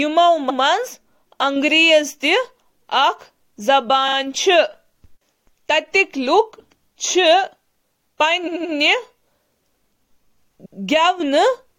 خاندانن منٛز چُھ مذہب اہم کردار ادا کران تہٕ ہفتہٕ وار بنیادس پیٹھ چُھ مذہبی اجتماعک کُنہٕ نتہٕ کُنہٕ